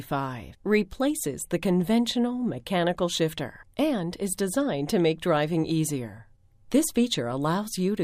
XT5 replaces the conventional mechanical shifter and is designed to make driving easier. This feature allows you to